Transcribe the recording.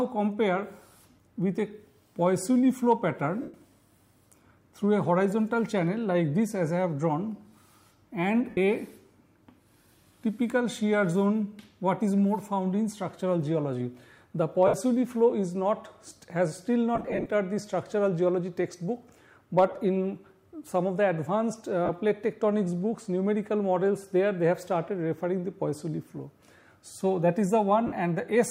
compare with a Poiseuille flow pattern through a horizontal channel like this as I have drawn and a typical shear zone what is more found in structural geology. The Poiseuille flow is not has still not entered the structural geology textbook, but in some of the advanced uh, plate tectonics books, numerical models there they have started referring the Poiseuille flow. So, that is the one and the